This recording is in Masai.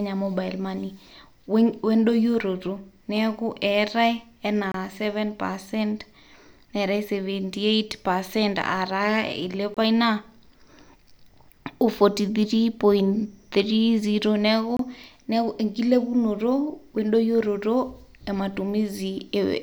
kenya mobile money oondoyorot naaku eatae enaa seven percent neatae seventy eight percent aataa eilepua inia oo forty three point three zero neaku enkielepunot onkidoyorioton ematumisi